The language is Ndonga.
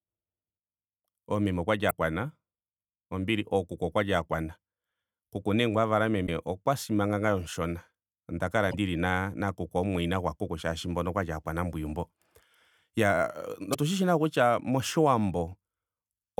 oomeme okwali aakwana. ombili ookuku okwali aakwana. Kuku nee ngu a vala meme okwa si manga ngame omushona. Onda kala ndili na kuku omumwayina gwa kuku molwaashoka mboka okwali aakwanambwiyu mbo. Iyaa otu shishi nawa kutya moshiwambo.